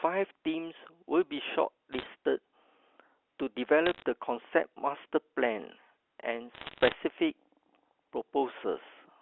five teams will be shortlisted to develop the concept master plan and specific proposals